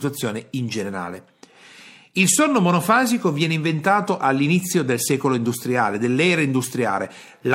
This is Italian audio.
situazione in generale. Il sonno monofasico viene inventato all'inizio del secolo industriale, dell'era industriale, la